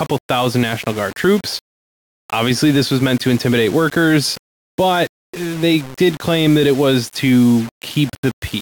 couple thousand National Guard troops. Obviously, this was meant to intimidate workers, but uh, they did claim that it was to keep the peace,